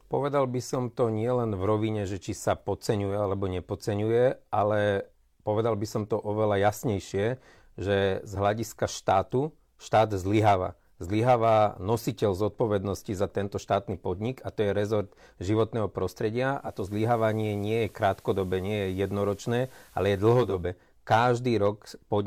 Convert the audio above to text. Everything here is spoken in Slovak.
Povedal by som to nielen v rovine, že či sa podceňuje alebo nepodceňuje, ale povedal by som to oveľa jasnejšie, že z hľadiska štátu štát zlyháva zlyháva nositeľ zodpovednosti za tento štátny podnik a to je rezort životného prostredia a to zlyhávanie nie je krátkodobé, nie je jednoročné, ale je dlhodobé. Každý rok podnik